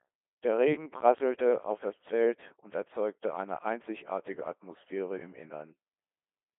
Der Regen prasselte auf das Zelt und erzeugte eine einzigartige Atmosphäre im Innern.